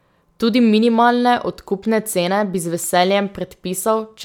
Tudi minimalne odkupne cene bi z veseljem predpisal,